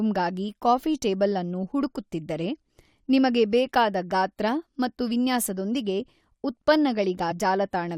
ರೂಮ್‌ಗಾಗಿ coffee table ಅನ್ನು ಹುಡುಕುತ್ತಿದ್ದರೆ, ನಿಮಗೆ ಬೇಕಾದ ಗಾತ್ರ ಮತ್ತು ವಿನ್ಯಾಸದೊಂದಿಗೆ ಉತ್ಪನ್ನಗಳಿಗಾಗಿ ಜಾಲತಾಣಗಳನ್ನು